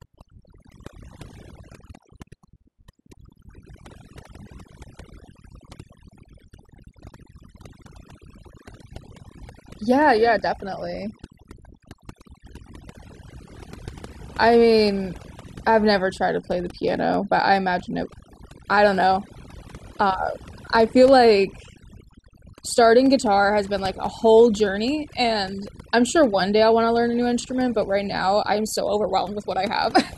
Yeah, yeah, definitely. I mean, I've never tried to play the piano, but I imagine it, I don't know. Uh, I feel like starting guitar has been like a whole journey, and I'm sure one day I want to learn a new instrument, but right now I'm so overwhelmed with what I have.